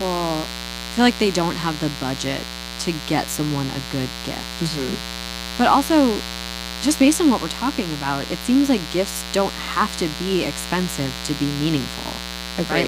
people feel like they don't have the budget to get someone a good gift. Mm-hmm. But also, just based on what we're talking about, it seems like gifts don't have to be expensive to be meaningful. Agree. Right?